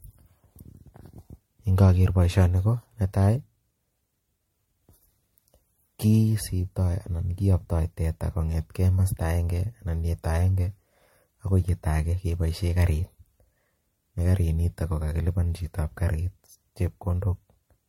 ing'ager boisioni ko netai, kiisiptoi, anan kiyoptoi teta kongetkeiy masta agenge anan yeito agenge, agoi yeito age keboisiey garit, ne garit nitok ko kakilipan chitop garit chepkondok.